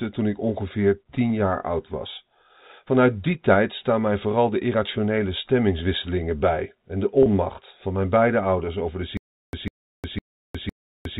toen ik ongeveer tien jaar oud was. Vanuit die tijd staan mij vooral de irrationele stemmingswisselingen bij en de onmacht van mijn beide ouders over de